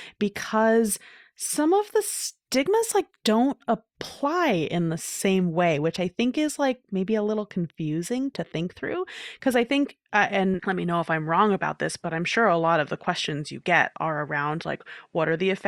because some of the st- stigmas like don't apply in the same way which i think is like maybe a little confusing to think through because i think uh, and let me know if i'm wrong about this but i'm sure a lot of the questions you get are around like what are the